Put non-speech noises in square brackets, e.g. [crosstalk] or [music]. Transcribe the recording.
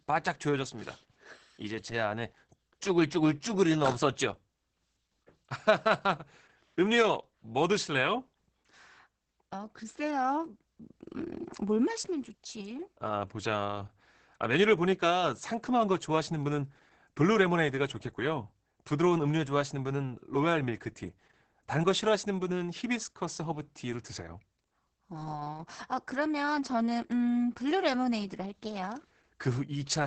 바짝 조여졌습니다. 이제 제 안에 쭈글쭈글 쭈글이는 없었죠. [laughs] 음료 뭐 드실래요? 어 글쎄요. 음, 뭘 마시면 좋지? 아 보자. 아, 메뉴를 보니까 상큼한 거 좋아하시는 분은 블루 레모네이드가 좋겠고요. 부드러운 음료 좋아하시는 분은 로얄 밀크티. 단 거 싫어하시는 분은 히비스커스 허브티로 드세요. 어, 아, 그러면 저는, 음, 블루 레모네이드로 할게요. 그 후 2차